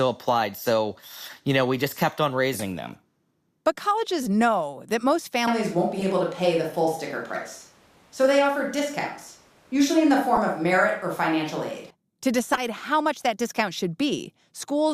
applied. So, you know, we just kept on raising them. But colleges know that most families won't be able to pay the full sticker price. So they offer discounts, usually in the form of merit or financial aid. To decide how much that discount should be, schools